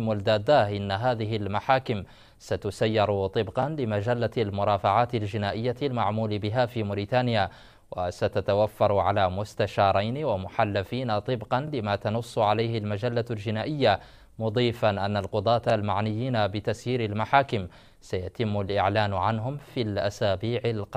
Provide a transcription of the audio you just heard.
الداداه إن هذه المحاكم ستسير طبقا لمجلة المرافعات الجنائية المعمول بها في موريتانيا وستتوفر على مستشارين ومحلفين طبقا لما تنص عليه المجلة الجنائية مضيفا أن القضاة المعنيين بتسيير المحاكم سيتم الإعلان عنهم في الأسابيع